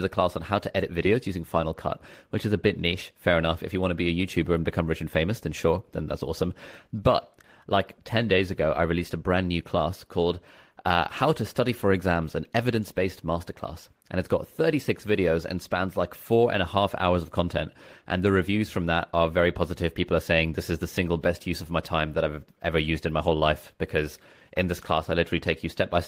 is a class on how to edit videos using Final Cut, which is a bit niche. Fair enough. If you want to be a YouTuber and become rich and famous, then sure, then that's awesome. But like 10 days ago, I released a brand new class called uh, How to Study for Exams, an evidence based masterclass. And it's got 36 videos and spans like four and a half hours of content. And the reviews from that are very positive. People are saying this is the single best use of my time that I've ever used in my whole life because in this class, I literally take you step by